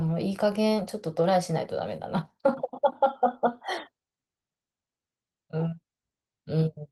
もういい加減、ちょっとトライしないとダメだな。うん、うん、